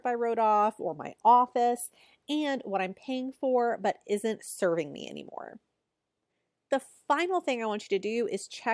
I wrote off or my office, and what I'm paying for but isn't serving me anymore the final thing I want you to do is check